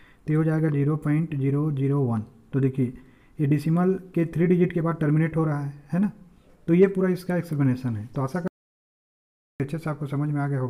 ये हो जाएगा zero point zero zero one तो देखिए ये डिसिमल के थ्री डिजिट के बाद टर्मिनेट हो रहा है है ना तो ये पूरा इसका एक्सप्लेनेशन है तो आशा करता अच्छे से आपको समझ में आ गया